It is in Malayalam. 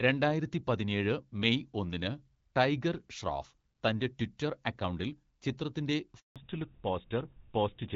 രണ്ടായിരത്തി പതിനേഴ് മെയ് ഒന്നിന്‌ ടൈഗർ ഷ്രോഫ് തന്റെ ട്വിറ്റർ അക്കൗണ്ടിൽ ചിത്രത്തിന്റെ ഫസ്റ്റ് ലുക്ക് പോസ്റ്റർ പോസ്റ്റ്